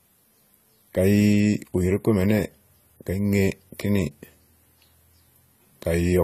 kayi ùyè ɖòó komì ɛnɛ́ɛ̀ kayi ìí ŋe kíniì. kayi